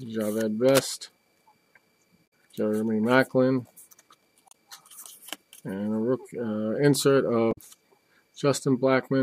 Jahvid Best. Jeremy Maclin and a rook, uh, insert of Justin Blackmon